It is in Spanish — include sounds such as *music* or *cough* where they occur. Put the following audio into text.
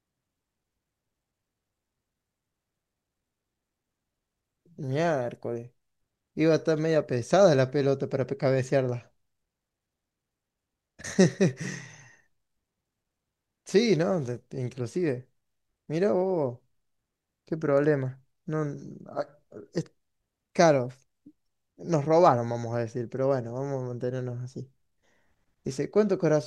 Miércoles. Iba a estar media pesada la pelota para pe- cabecearla. *laughs* Sí, ¿no? De- Inclusive. Mira vos, qué problema. No, n- a- es, claro, nos robaron, vamos a decir, pero bueno, vamos a mantenernos así. Dice, ¿cuántos corazones